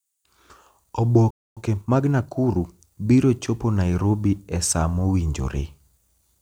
Oboke mag Nakuru biro chopo Nairobi e saa mowinjore